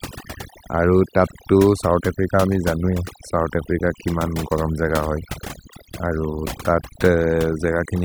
अरु तत् तु सोउथ् अफ्रिच अमि जनुये। सोउथ् अफ्रिच कि मन् गरम् जेग होइ, अरु तत् जेग खिनि